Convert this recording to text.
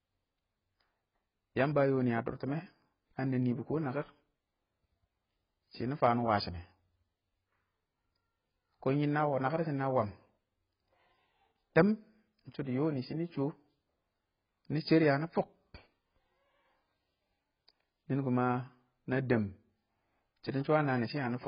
yamba a yoni a durtimmɛ a nennibu kɔ nakɪr shɪ nɪ fani washine kʊn yɪn na waam nakɪr shɪn na wam tɪm, sho dɪ yoni shini sho nɪ shɛr ya nɪ fuk nɪn kʊmə na deb shiddan shɔ a nani shiyani fuk